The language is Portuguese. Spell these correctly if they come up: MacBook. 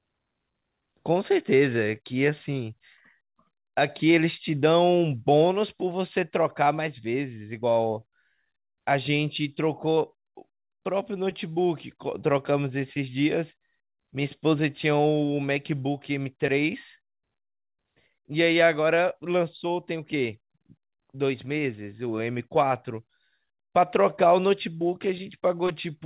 Com certeza, que assim, aqui eles te dão um bônus por você trocar mais vezes, igual a gente trocou o próprio notebook, co- trocamos esses dias. Minha esposa tinha o MacBook m três e aí agora lançou, tem o quê? Dois meses, o m quatro Para trocar o notebook, a gente pagou tipo